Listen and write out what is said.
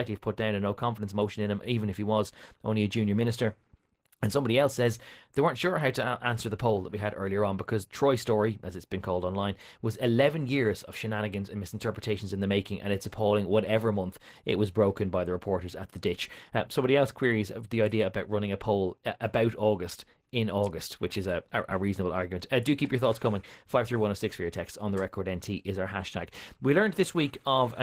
likely have put down an confidence motion in him, even if he was only a junior minister. And somebody else says they weren't sure how to answer the poll that we had earlier on because Troy Story, as it's been called online, was 11 years of shenanigans and misinterpretations in the making, and it's appalling whatever month it was broken by the reporters at the ditch. Uh, somebody else queries the idea about running a poll uh, about August in August, which is a, a, a reasonable argument. Uh, do keep your thoughts coming. 53106 for your text on the record NT is our hashtag. We learned this week of a